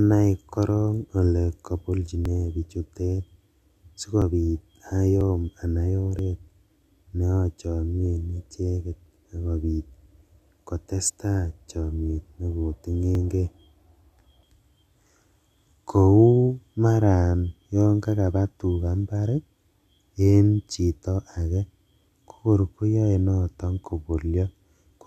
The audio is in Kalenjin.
anai korong ole kobolchinee bichutet sikobit ayom anai oret neochomien icheket akobit kotestaa chomiet nekotingengee, kou yon maran yon kakaba tuga imbar en chito akee kokor koyoe noton kobolyo,